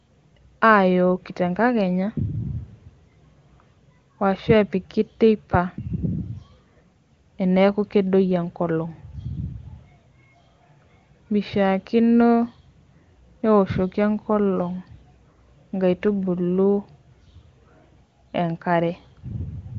ayoki tenkakenya ashu epiki teipa eneeku kedoyio enkolong mishakino neoshoki enkolong nkaitubulu enkare